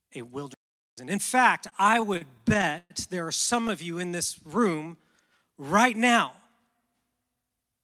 a wilderness season. In fact, I would bet there are some of you in this room right now